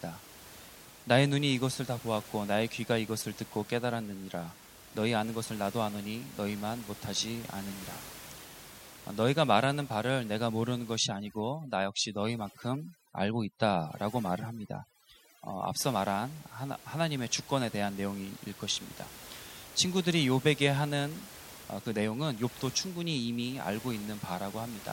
나의 눈이 이것을 다 보았고 나의 귀가 이것을 듣고 깨달았느니라 너희 아는 것을 나도 아노니 너희만 못하지 않으니라. 너희가 말하는 바를 내가 모르는 것이 아니고 나 역시 너희만큼 알고 있다라고 말을 합니다. 어, 앞서 말한 하나, 님의 주권에 대한 내용일 것입니다. 친구들이 욥에게 하는 어, 그 내용은 욥도 충분히 이미 알고 있는 바라고 합니다.